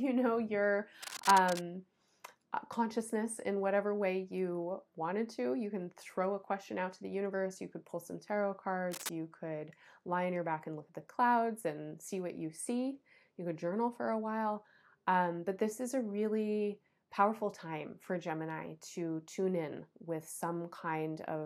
know your um, uh, consciousness in whatever way you wanted to you can throw a question out to the universe you could pull some tarot cards you could lie on your back and look at the clouds and see what you see you could journal for a while um, but this is a really powerful time for gemini to tune in with some kind of